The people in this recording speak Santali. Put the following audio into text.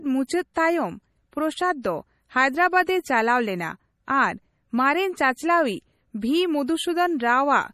ᱢᱩᱪᱟᱹᱫ ᱛᱟᱭᱚᱢ, ᱯᱨᱚᱥᱟᱫᱽ ᱫᱚ ᱦᱟᱭᱫᱨᱟᱵᱟᱫᱽᱼᱮ ᱪᱟᱞᱟᱣ ᱞᱮᱱᱟ ᱟᱨ ᱢᱟᱨᱮᱱ ᱪᱟᱼᱪᱟᱞᱟᱣᱤᱡ ᱵᱷᱤᱹᱢᱚᱫᱷᱩᱥᱩᱫᱷᱚᱱ ᱨᱟᱣᱼᱟᱜ